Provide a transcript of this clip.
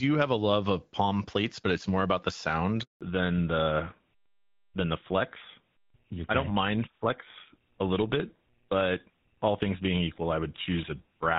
do have a love of POM plates, but it's more about the sound than the than the flex. Okay. I don't mind flex a little bit, but all things being equal, I would choose a brass